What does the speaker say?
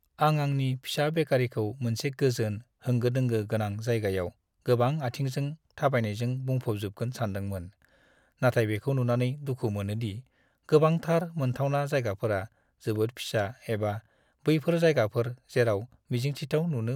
आं आंनि फिसा बेकारीखौ मोनसे गोजोन, होंगो-दोंगो गोनां जायगायाव गोबां आथिंजों थाबायनायजों बुंफबजोबगोन सानदोंमोन, नाथाय बेखौ नुनानै दुखु मोनोदि गोबांथार मोनथावना जायगाफोरा जोबोद फिसा एबा बैफोर जायगाफोर जेराव मिजिंथिथाव नुनो